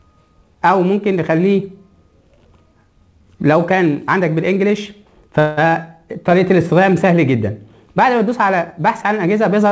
أو ممكن نخليه لو كان عندك بالإنجليش فطريقة الاستخدام سهل جدا بعد ما تدوس على بحث عن الأجهزة بيظهر